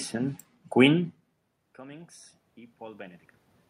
Mason, Quinn Cummings y Paul Benedict.